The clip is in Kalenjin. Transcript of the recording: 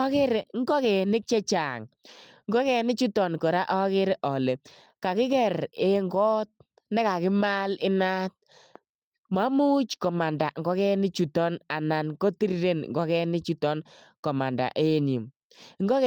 ogere ingogenik chechang, ingogenik chuton kora ogere ole kakiger en got nekakimaal inaat. Maimuch komanda ingogenichu anan kotirirensoo komanda en yuh